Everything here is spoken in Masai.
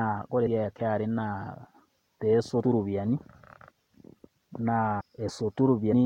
e KRA naa peesotu iropiani, naa esotu iropiani